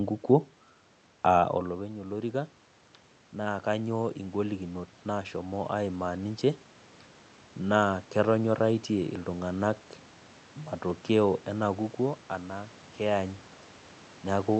enkukuo, ah olopeny olorika, naa kanyioo igolikinot nashomo aimaa ninche, naa ketonyorratie iltung'anak matokeo kukuo anaa keany. Neeku